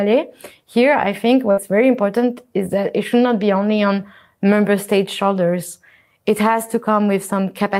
valley. Here, I think what's very important is that it should not be only on member state shoulders. It has to come with some